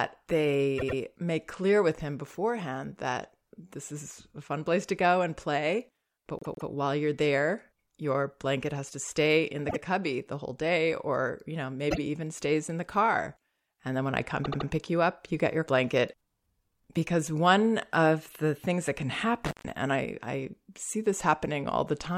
they make clear with him beforehand that this is a fun place to go and play. But while you're there, your blanket has to stay in the cubby the whole day or you know maybe even stays in the car and then when i come pick you up you get your blanket because one of the things that can happen and I, I see this happening all the